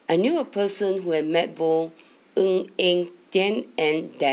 I knew a person who has met both Ng Eng Teng and